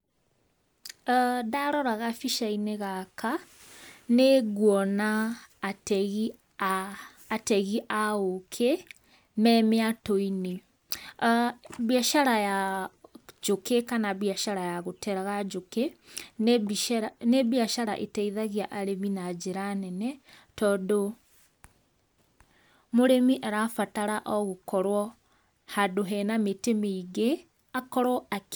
Ndarora gabica-inĩ gaka nĩ nguona ategi a ategi a ũkĩ me mĩatũ-inĩ. Mbiacara ya njũkĩ kana mbiacara ya gũtega njũkĩ, nĩ mbiacara ĩteithagia arĩmi na njĩra nene tondũ mũrĩmi arabatara o gũkorwo handũ hena mĩtĩ mĩingĩ, akorwo